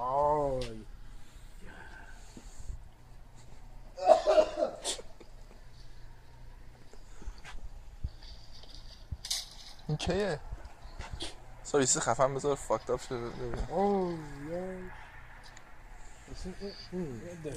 Oh. Okay. کیه؟ ساری سه خفن بذار Fucked up. شده Oh, yeah. Isn't it? Mm,